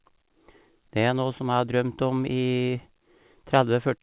Det er noe som jeg har drømt om i tredve førti